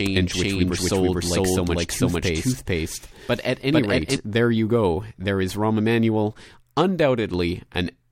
and change which we were sold like so much toothpaste. But at any rate, there you go. There is Rahm Emanuel, undoubtedly an